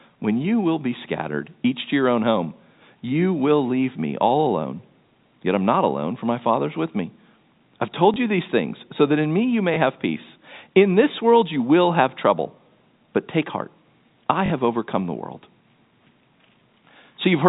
when you will be scattered, each to your own home, you will leave me all alone. Yet I'm not alone, for my Father's with me. I've told you these things so that in me you may have peace. In this world you will have trouble, but take heart. I have overcome the world. So you've